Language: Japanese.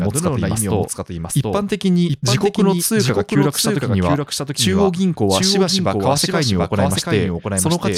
がどのような意味を持つかと言いますと、一般的に自国の通貨が急落した時には中央銀行はしばしば為替介入を行いまして、